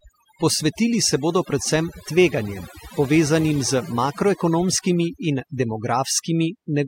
Posvetili se bodo predvsem tveganjem, povezanim z makroekonomskimi in demografskimi